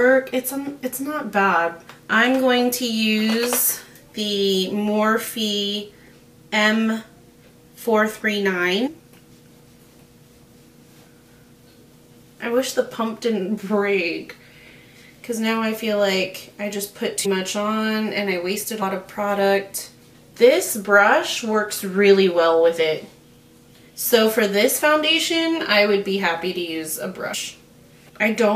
work. It's um, it's not bad. I'm going to use the Morphe M439. I wish the pump didn't break because now I feel like I just put too much on and I wasted lot of product. This brush works really well with it. So for this foundation, I would be happy to use a brush. I don't